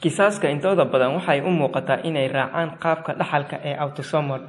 Kiisaska intooda badani waxay u muuqdaan inay raacaan qaabka dhaxalka ee autosomal.